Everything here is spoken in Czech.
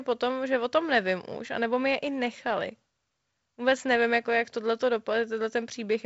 potom, že o tom nevím už, anebo mi je i nechali. Vůbec nevím, jako jak tohle to dopadlo, ten příběh